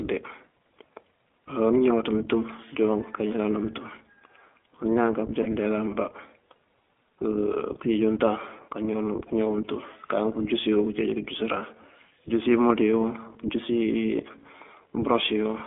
këndee amëñawaţ muntum joon kañáalanu muntum. Kon ñaan mënká pëjá mëndeela ambá kanjeej untaŋ kañaw muntum. Kar ujúsi yul yí kënjeej kënjúsëran. Ijúsi imul yuyun, pëjúsi bëros yuyun